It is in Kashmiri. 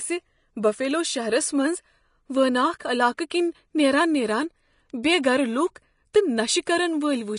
اسۍ بفیلو شہرس منز وٲناکھ علاقہٕ کِنۍ نیران نیران بے گرٕ لوٗکھ تہٕ نشہٕ کرن وٲلۍ